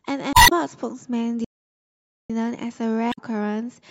an airport spokesman incident as a rare occurrence